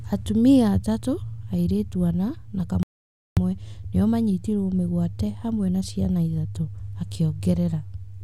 Atumia atatũ, airĩtu ana na kamwana kamwe nĩo maanyitirwo mĩgwate hamwe na ciana ithatũ, akĩongerera.